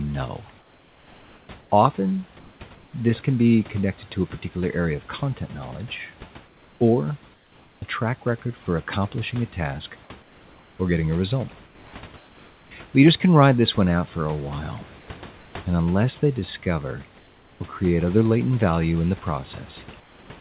know. Often, this can be connected to a particular area of content knowledge or a track record for accomplishing a task or getting a result. Leaders can ride this one out for a while, and unless they discover or create other latent value in the process,